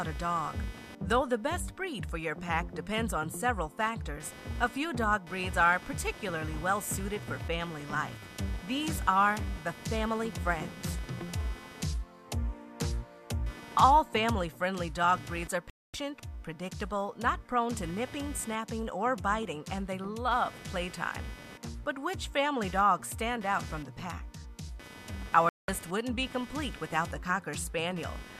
a dog. Though the best breed for your pack depends on several factors, a few dog breeds are particularly well suited for family life. These are the family friends. All family-friendly dog breeds are patient, predictable, not prone to nipping, snapping, or biting, and they love playtime. But which family dogs stand out from the pack? Our list wouldn't be complete without the Cocker Spaniel.